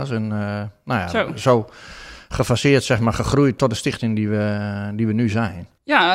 En nou ja, zo. gefaseerd, zeg maar, gegroeid tot de stichting die we, die we nu zijn. Ja,